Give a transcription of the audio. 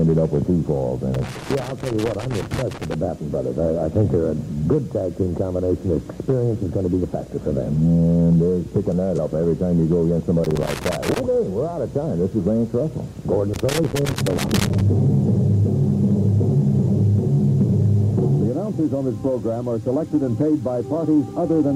ended up with two falls in it. Yeah, I'll tell you what, I'm impressed with the Batten brothers. I, I think they're a good tag team combination. Experience is going to be the factor for them. And they're picking that up every time you go against somebody like that. Okay, we're out of time. This is Lance Russell. Gordon Solie saying so long. The announcers on this program are selected and paid by parties other than